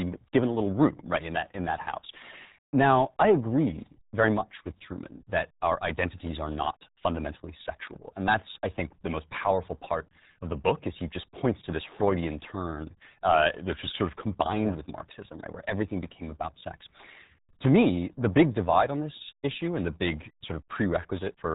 be given a little room, right, in that, in that house. Now, I agree very much with Trueman that our identities are not fundamentally sexual. And that's, I think, the most powerful part of the book is he just points to this Freudian turn, uh, which was sort of combined yeah. with Marxism, right, where everything became about sex. To me, the big divide on this issue and the big sort of prerequisite